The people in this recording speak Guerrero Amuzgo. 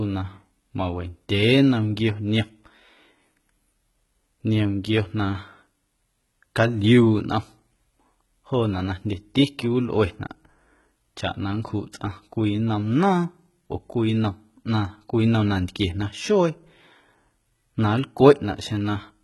na mawendyee nnom nquio niom, niom nquio na caliuuꞌ nꞌom joonaꞌ na jndyeti quiwilꞌuenaꞌ chaꞌ na nncjuꞌ tsꞌaⁿ cwii nnom naaⁿ oo cwii nnom ꞌnaⁿ cwii nnom nantquie nantquie na xuee na nlcweꞌnaꞌ xeⁿ na